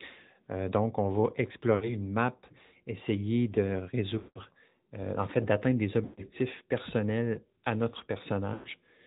donc on va explorer une map, essayer de résoudre euh, en fait, d'atteindre des objectifs personnels à notre personnage.